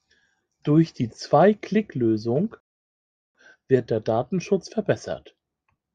Durch die Zwei-Klick-Lösung wird der Datenschutz verbessert.